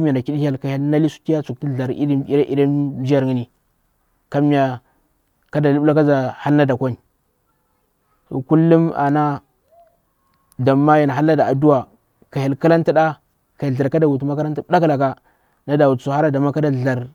yana kiɗi hyel ka hyel mali sutu ya thzdjar ireire msjii yerngi. kamya kada limbla kada za halli da kwani. kullum ana dammi yana hallada aduwa ka hyel khillanti ɗa ka hyel thzdjar kada wufi makaranta na mbda khilaka da wuti surhara dama kada thzdjar